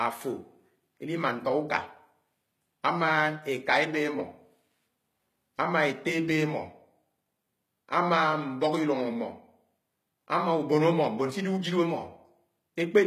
afo àlimà ñtọ uká àmà eka èbé amó, amá ette ebe amọ, ama ñbọhọ ìlúng amo, àmá ùbón amọ. Mbon sìdé ùjid amọ ekpéli